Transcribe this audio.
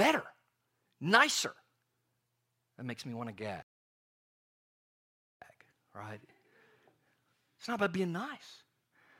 better nicer. That makes me want to gag, right? It's not about being nice,